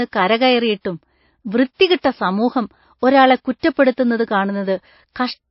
കരകയറിയിട്ടും വൃത്തികെട്ട സമൂഹം ഒരാളെ കുറ്റപ്പെടുത്തുന്നത് കാണുന്നത് കഷ്ടം